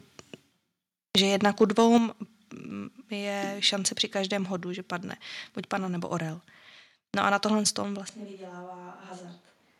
že jedna ku dvou Mm, je šance při každém hodu, že padne buď pana nebo orel. No a na tohle z tom vlastně vydělává hazard.